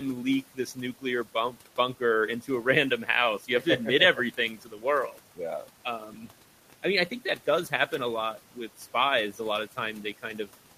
them leak this nuclear bunk- bunker into a random house. You have to admit everything to the world. Yeah. Um, I mean, I think that does happen a lot with spies. A lot of time they kind of